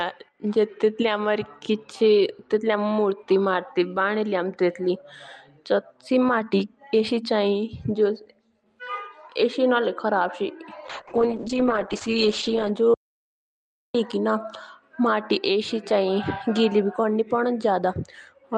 होन जो तेतकिये हमें किच मूर्ति मारती भनली किच तेतली तो सेई मति एसि चेइजो एसि नू होली खराब सी कुन्जी मति एसि होन जो टिकेना। मति एसि चेयी गिली भी कोर्नी पोडनी जादा।